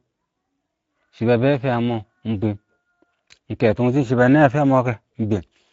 shɪ bə bɛ fɪyə mɔɔ, ɪng bɛɛn ɪng kɛtɪn təshɔ shɪ bə nwə ə fɪyə mɔ kɛ, ɪng bɛɛn